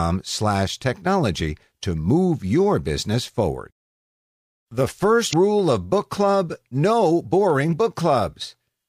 slash technology to move your business forward. The first rule of book club, no boring book clubs.